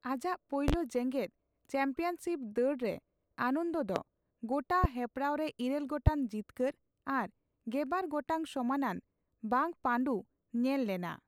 ᱟᱡᱟᱜ ᱯᱳᱭᱞᱳ ᱡᱮᱜᱮᱫ ᱪᱟᱢᱯᱤᱭᱟᱱᱥᱤᱯ ᱫᱟᱹᱲ ᱨᱮ ᱟᱱᱚᱱᱫᱚ ᱫᱚ ᱜᱳᱴᱟ ᱦᱮᱯᱨᱟᱶ ᱨᱮ ᱤᱨᱟᱹᱞ ᱜᱚᱴᱟᱝ ᱡᱤᱛᱠᱟᱹᱨ ᱟᱨ ᱜᱮᱵᱟᱨ ᱜᱚᱴᱟᱝ ᱥᱚᱢᱟᱱᱟᱱ ᱵᱟᱝᱼᱯᱟᱸᱰᱩ ᱧᱮᱞ ᱞᱮᱱᱟ ᱾